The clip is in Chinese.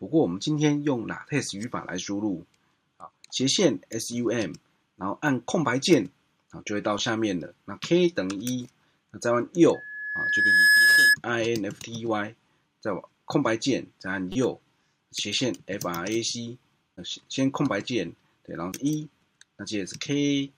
不过我们今天用 LaTeX 语法来输入。啊，斜线 sum，然后按空白键，啊，就会到下面了。那 k 等于一，那再按右，啊，就变成斜线 i n f i t y 再往空白键，再按右，斜线 frac，先空白键。对，然后一，那接着是 k